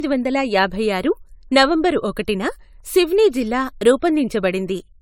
వందల యాభై ఆరు నవంబరు ఒకటిన సివ్నీ జిల్లా రూపొందించబడింది.